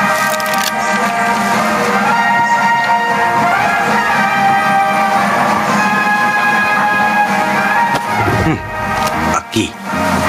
aquí.